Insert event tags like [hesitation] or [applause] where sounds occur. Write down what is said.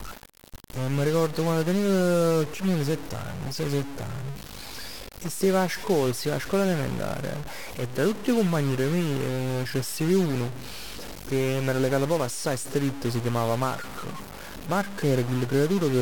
E m'arricord quann tenev [hesitation] chiù o men sett'ann. Sei, sett'ann e stev 'a scol. Stev 'a scol elementar e tra tutt 'e cumpagn d'e meje [hesitation] ce ne stev uno che m'ero legato proprj assaje stritt e s' chiamav Marco. Marco era chillu creatur